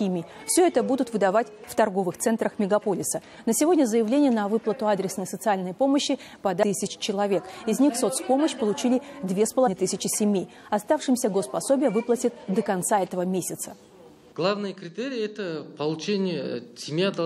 химии. Все это будут выдавать в торговых центрах мегаполиса. На сегодня заявление на выплату адресной социальной помощи подали тысяч человек. Из них соцпомощь получили 2,5 тысячи семей. Оставшимся госпособие выплатят до конца этого месяца. Главный критерий – это получение, семья